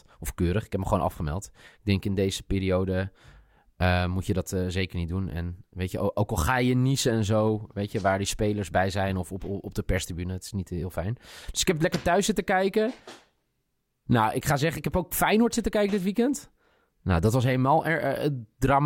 Of keurig, ik heb me gewoon afgemeld. Ik denk in deze periode eh, moet je dat eh, zeker niet doen. En weet je, ook al ga je niezen en zo, weet je, waar die spelers bij zijn of op, op de perstribune, het is niet heel fijn. Dus ik heb lekker thuis zitten kijken. Nou, ik ga zeggen, ik heb ook Feyenoord zitten kijken dit weekend. Nou, dat was helemaal er, eh, dramatisch